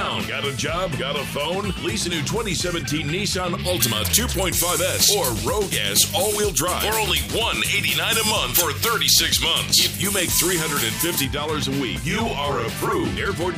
down. Got a job? Got a phone? Lease a new 2017 Nissan Altima 2.5S or Rogue S all-wheel drive for only $189 a month for 36 months. If you make $350 a week, you are approved. Airport